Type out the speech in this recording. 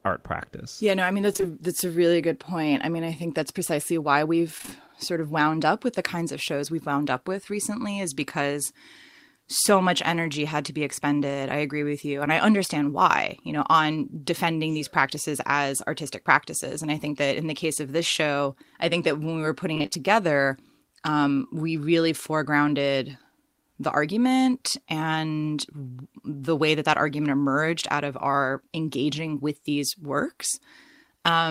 art practice? Yeah, no, I mean that's a that's a really good point. I mean, I think that's precisely why we've sort of wound up with the kinds of shows we've wound up with recently is because so much energy had to be expended. I agree with you. And I understand why, you know, on defending these practices as artistic practices. And I think that in the case of this show, I think that when we were putting it together, um, we really foregrounded the argument and the way that that argument emerged out of our engaging with these works. Um,